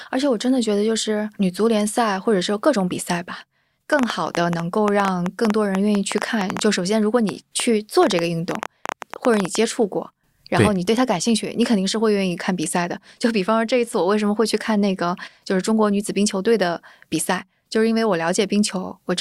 而且我真的觉得，就是女足联赛或者是各种比赛吧，更好的能够让更多人愿意去看。就首先，如果你去做这个运动，或者你接触过，然后你对它感兴趣，你肯定是会愿意看比赛的。就比方说这一次，我为什么会去看那个就是中国女子冰球队的比赛，就是因为我了解冰球，我之